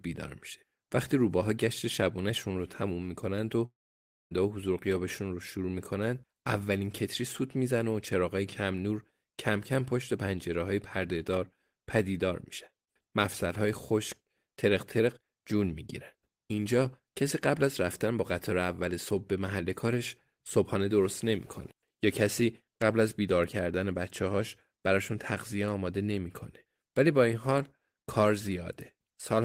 بیدار میشه وقتی روباها گشت شبونهشون رو تموم میکنند و و حضور قیابشون رو شروع میکنند اولین کتری سوت میزنه و چراغای کم نور کم کم پشت پنجره های پردهدار پدیدار میشن مفسرهای خشک ترق ترق جون میگیرن اینجا کسی قبل از رفتن با قطار اول صبح به محل کارش صبحانه درست نمیکنه یا کسی قبل از بیدار کردن بچه هاش براشون تغذیه آماده نمیکنه ولی با این حال کار زیاده سالها